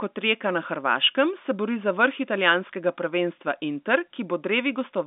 kot Rijeka na Hrvaškem se bori za vrh italijanskega prvenstva Inter, ki bo drevi